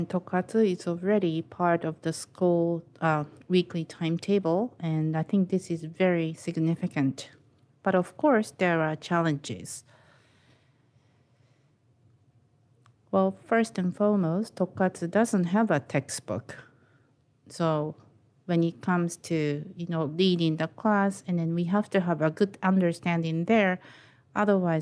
Tokkatsu is already part of the school uh, weekly timetable, and I think this is very significant. But of course, there are challenges. Well, first and foremost, Tokkatsu doesn't have a textbook. So when it comes to, you know, leading the class and then we have to have a good understanding there, otherwise